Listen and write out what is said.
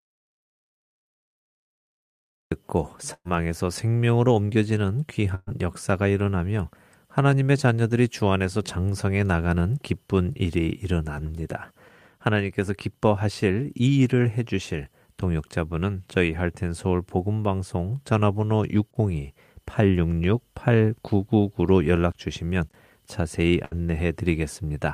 듣고 사망에서 생명으로 옮겨지는 귀한 역사가 일어나며 하나님의 자녀들이 주 안에서 장성해 나가는 기쁜 일이 일어납니다. 하나님께서 기뻐하실 이 일을 해주실 동역자분은 저희 할텐 서울 복음방송 전화번호 602-866-8999로 연락 주시면 자세히 안내해 드리겠습니다.